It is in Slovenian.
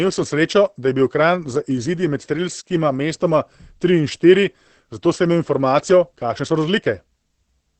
Imel sem srečo, da je bil ekran z izidi med strelskima mestoma tri in štiri, zato sem imel informacijo, kakšne so razlike.